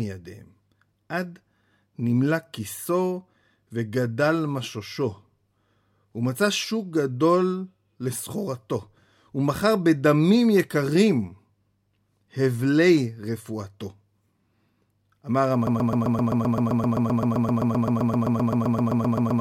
מידיהם, עד נמלא כיסו וגדל משושו. הוא מצא שוק גדול לסחורתו, הוא מכר בדמים יקרים הבלי רפואתו. אמר המגיד,